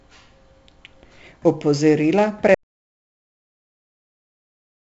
Opozorila pred